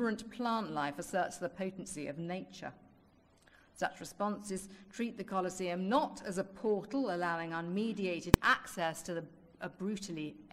plant life asserts the potency of nature. Such responses treat the Colosseum not as a portal allowing unmediated access to the, a brutally